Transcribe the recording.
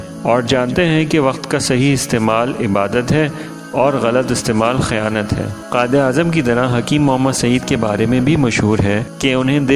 اور جانتے ہیں کہ وقت کا صحیح استعمال عبادت ہے اور غلط استعمال خیانت ہے قائد اعظم کی طرح حکیم محمد سعید کے بارے میں بھی مشہور ہے کہ انہیں